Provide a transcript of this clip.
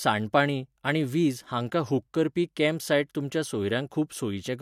सांडपाणी आनी वीज हांकां hook करपी campsite तुमच्या सोयऱ्यांक खूब सोयीचें